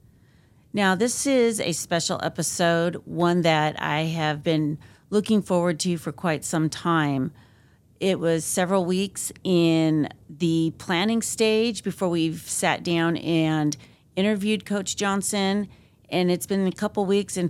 Now, this is a special episode, one that I have been looking forward to for quite some time. It was several weeks in the planning stage before we've sat down and interviewed Coach Johnson and it's been a couple weeks in